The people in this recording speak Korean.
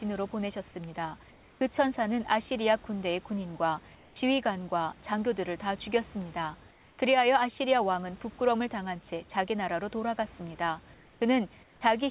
진으로 보내셨습니다. 그 천사는 아시리아 군대의 군인과 지휘관과 장교들을 다 죽였습니다. 그리하여 아시리아 왕은 부끄럼을 당한 채 자기 나라로 돌아갔습니다. 그는 자기